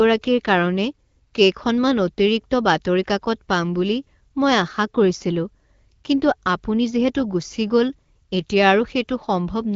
কাৰণে কেইখনমান অতিৰিক্ত বাতৰি কাকত পাম বুলি মই আশা কৰিছিলোঁ কিন্তু আপুনি যিহেতু গুচি গ'ল এতিয়া আৰু সেইটো সম্ভৱ